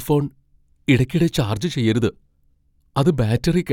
phone ഇടയ്ക്കിടെ charge ചെയ്യരുത്, അത് ബാറ്ററി